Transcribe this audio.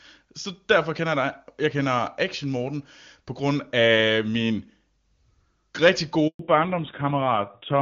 Så derfor kender jeg dig. Jeg kender Action Morten på grund af min rigtig gode barndomskammerat